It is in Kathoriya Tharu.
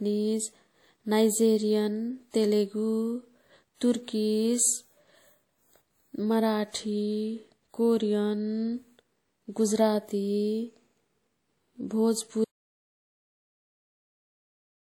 Japanese, Nigerian, Telugu, Turkish, Marathi, Korean, Gujarati, भोजपुरी,